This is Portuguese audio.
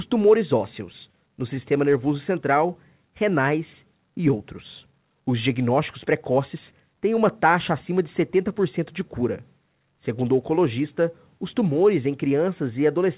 os tumores ósseos, no sistema nervoso central, renais e outros. Os diagnósticos precoces têm uma taxa acima de 70% de cura. Segundo o oncologista, os tumores em crianças e